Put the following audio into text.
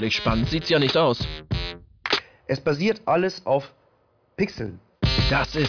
spannend sieht's ja nicht aus. Es basiert alles auf Pixeln. Das